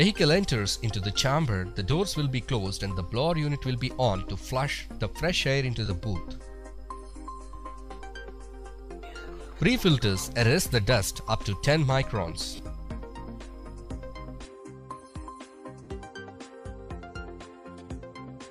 vehicle enters into the chamber, the doors will be closed and the blower unit will be on to flush the fresh air into the booth. Pre-filters arrest the dust up to 10 microns.